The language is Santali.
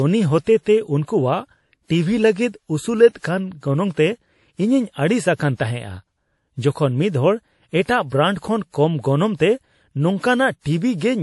ᱥᱚᱱᱤ ᱦᱚᱛᱮᱛᱮ ᱩᱱᱠᱚᱣᱟᱜ ᱴᱤ ᱵᱷᱤ ᱞᱟᱹᱜᱤᱫ ᱩᱥᱩᱞᱮᱫ ᱠᱟᱱ ᱜᱚᱱᱚᱝᱛᱮ ᱤᱧᱤᱧ ᱟᱹᱲᱤᱥ ᱟᱠᱟᱱ ᱛᱟᱦᱮᱸᱜᱼᱟ, ᱡᱚᱠᱷᱚᱱ ᱢᱤᱫᱦᱚᱲ ᱮᱴᱟᱜ ᱵᱨᱟᱱᱰ ᱠᱷᱚᱱ ᱠᱚᱢ ᱜᱚᱱᱚᱝᱛᱮ ᱱᱚᱝᱠᱟᱱᱟᱜ ᱴᱤᱵᱤ ᱜᱮᱭ